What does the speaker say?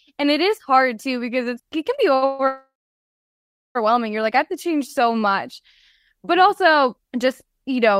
and it is hard too because it can be overwhelming. You're like, I have to change so much, but mm-hmm. also just you know,